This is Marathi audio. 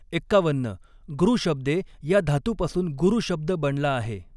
एक्कावन्न गृ शब्दे या धातूपासून गुरु शब्द बनला आहे.